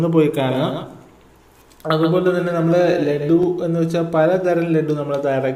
ഒന്ന് പോയി കാണുക അതുപോലെ തന്നെ നമ്മൾ ലഡു എന്ന് വെച്ചാൽ പലതരം ലഡു നമ്മൾ